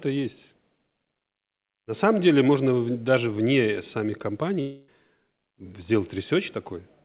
это есть. На самом деле можно даже вне самих компаний сделать ресерч такой